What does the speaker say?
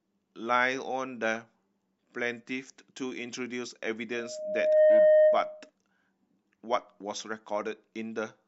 lay on the plaintiff to introduce evidence that rebutted what was recorded in the